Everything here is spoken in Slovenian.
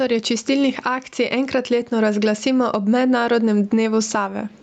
čistilnih akcij enkrat letno razglasimo ob Mednarodnem dnevu Save.